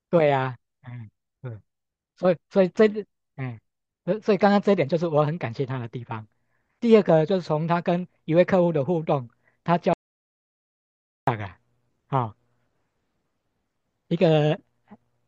对呀、嗯，嗯，所以所以这，哎，所以所以刚刚这一点就是我很感谢他的地方。第二个就是从他跟一位客户的互动，他教感啊，啊、一个